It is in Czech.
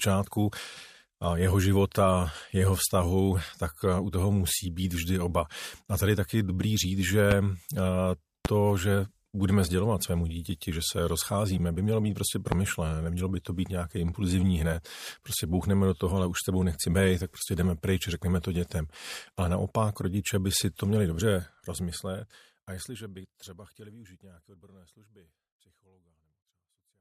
začátku jeho života, jeho vztahu, tak eh, u toho musí být vždy oba. A tady taky dobrý říct, že eh, to, že budeme sdělovat svému dítěti, že se rozcházíme, by mělo být prostě promyšlené, nemělo by to být nějaké impulzivní hned. Prostě bouchneme do toho, ale už s tebou nechci být, tak prostě jdeme pryč, řekneme to dětem. Ale naopak rodiče by si to měli dobře rozmyslet. A jestliže by třeba chtěli využít nějaké odborné služby, psychologa nebo třeba sociálního